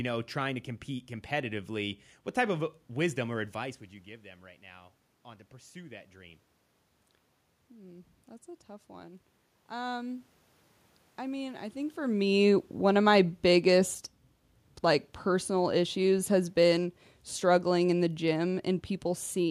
know, trying to compete competitively? What type of wisdom or advice would you give them right now on to pursue that dream? Hmm, that's a tough one. Um, I mean, I think for me, one of my biggest like personal issues has been struggling in the gym and people seeing